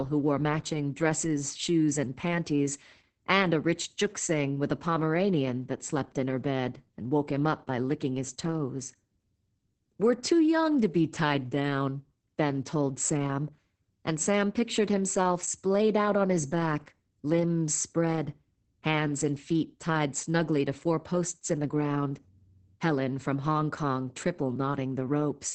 who wore matching dresses, shoes, and panties, and a rich Juksing with a Pomeranian that slept in her bed and woke him up by licking his toes. We're too young to be tied down, Ben told Sam, and Sam pictured himself splayed out on his back, limbs spread, hands and feet tied snugly to four posts in the ground, Helen from Hong Kong triple knotting the ropes.